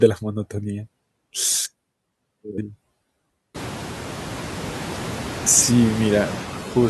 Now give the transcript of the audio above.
de la monotonía. Eh, Sí. Sí, mira, justo